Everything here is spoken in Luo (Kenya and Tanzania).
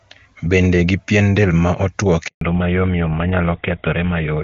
Bende gi pien del ma otuo kendo ma yomyom manyalo kethore mayot.